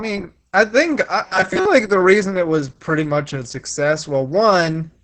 mean, I think I, I feel like the reason it was pretty much a success. Well, one,